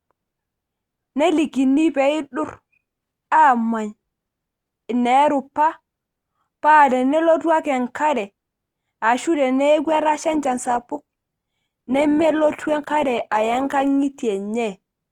nelikini pee idur aamany, ineerupa. paa tenelotu ake enkare, ashu teneeku etasha enchan sapuk, nemelotu enkare aya nkang'itie enye.